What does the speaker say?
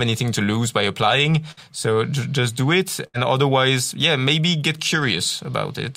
anything to lose by applying, so j- just do it. And otherwise, yeah, maybe get curious about it